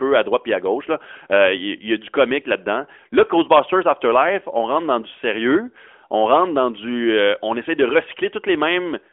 peu à droite puis à gauche. Là. il euh, y, a du comique là-dedans. Là, Ghostbusters Afterlife, on rentre dans du sérieux. On rentre dans du. Euh, on essaie de recycler toutes les mêmes